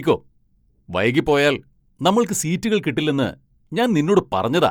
! വൈകി പോയാൽ നമ്മൾക്ക് സീറ്റുകൾ കിട്ടില്ലെന്ന് ഞാൻ നിന്നൊട് പറഞ്ഞതാ.